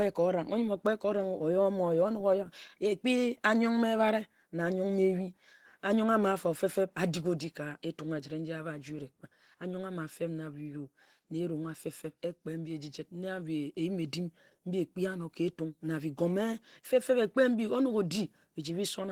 ka orang, oka kpe ka orang-o, oyor-ma oyor ekpi ayong ma ebare a kpi ma ebhi. Ayong a-ma-fo feb-feb a-dik o-di. Ka Etung ejit-re nji a-ba ji wut ayong-a-ma-feb-feb nabiyu na berongha a-dik-o di. Na eyim edim mbi ekpi anor ka Etung feb-feb o-ko, e na-bigume. Onok o-di biji bi sonna